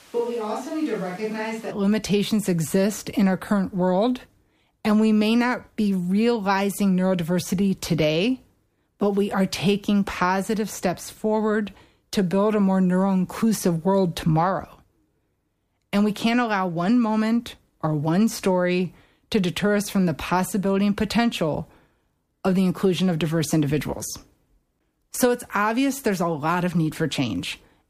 but we also need to recognize that limitations exist in our current world, and we may not be realizing neurodiversity today, but we are taking positive steps forward to build a more neuro inclusive world tomorrow. And we can't allow one moment or one story to deter us from the possibility and potential of the inclusion of diverse individuals. So it's obvious there's a lot of need for change.